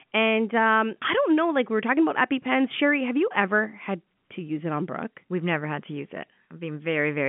And um, I don't know. Like we were talking about EpiPens. Sherry, have you ever had to use it on Brooke? We've never had to use it. I've been very, very